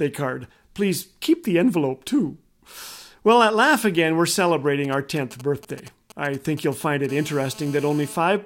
card. Please keep the envelope too. Well, at Laugh Again, we're celebrating our 10th birthday. I think you'll find it interesting that only 5%